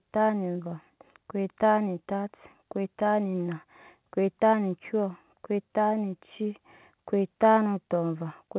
ne va ne tat koivane na koive ne kyo koiva no ci koiva no tɔva